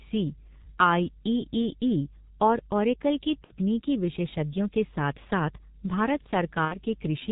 C, I E E E और Oracle के तकनीकी विशेषज्ञों के साथ साथ भारत सरकार के कृषि,